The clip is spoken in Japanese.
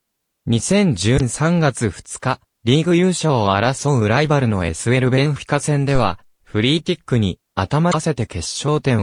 20123月2日、リーグ優勝を争うライバルの SL ベンフィカ戦では、フリーキックに頭わせて決勝点